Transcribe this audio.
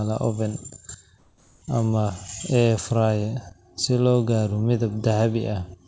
oven ama air fryer si loo gaaro midab dahabi ah